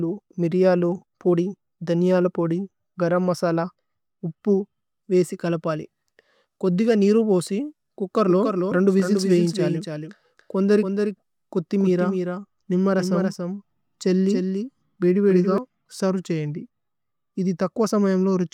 മിരിയലു। പോദി ദനിയലു പോദി ഗരമ് മസല് ഔപ്പു। വേസി കലപലി കോദ്ദിഗ നീരു പോസി। കുക്കരു ലൂ രന്ദു വിസില്സ് വേയിന്ഛാലി। കോന്ദരി കോഥിമീര നിമ്മ രസമ് ഛേല്ലി। വേദു വേദു സരു ഛേനിദു ഇഥി തക്വ। സമയമ് ലൂ